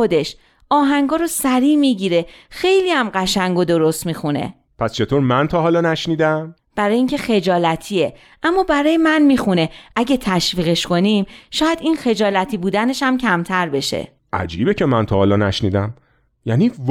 خودش آهنگا رو سریع میگیره خیلی هم قشنگ و درست میخونه پس چطور من تا حالا نشنیدم برای اینکه خجالتیه اما برای من میخونه اگه تشویقش کنیم شاید این خجالتی بودنش هم کمتر بشه عجیبه که من تا حالا نشنیدم یعنی